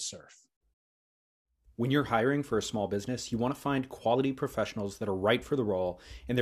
surf. When you're hiring for a small business, you want to find quality professionals that are right for the role, and